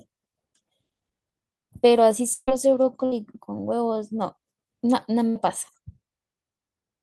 pero así solo ese brócoli con huevos, no, no, no me pasa.